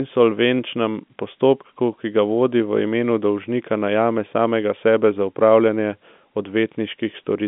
insolvenčnem postopku, ki ga vodi, v imenu dolžnika najame samega sebe za opravljanje odvetniških